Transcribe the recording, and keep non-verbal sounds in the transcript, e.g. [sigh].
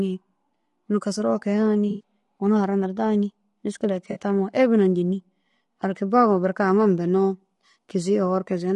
[unintelligible] êgeru hini unu haranir da înni muškile ekega înni ebina ncini ayi re kee bagu berke haŋime bênno kîzi ye owor kizeni